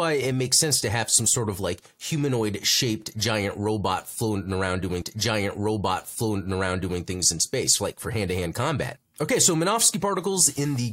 why it makes sense to have some sort of like humanoid shaped giant robot floating around doing things in space, like for hand to hand combat. Okay, so Minovsky particles in the